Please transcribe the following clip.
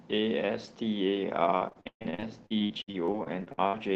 A S T A R N S D G O and R J